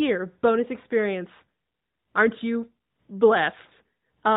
year of bonus experience. Aren't you blessed?